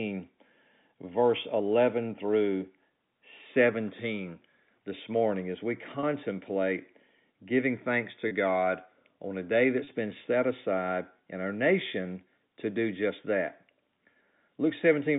verse 11 through 17 this morning as we contemplate giving thanks to God on a day that's been set aside in our nation to do just that. Luke 17,